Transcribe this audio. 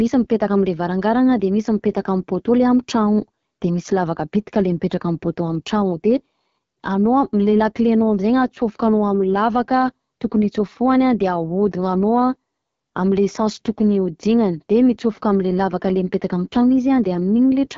misy mipetaka amle varangarana de misy mipetaka amin'ny poto le amin'ny tragno de misy lavaka bitika le amin'ny poto amin'ny tragno de anao anle laklenao am'zegny an atsofokanao amin'ny lavaka tokony hitsofohany an de ahodina anao an amle sensy tokony hiodinany de mitsofoka amle lavaka le mipetaka amin'ny tragno izy an de amin'iny le